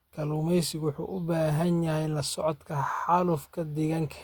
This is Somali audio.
Kalluumaysigu wuxuu u baahan yahay la socodka xaalufka deegaanka.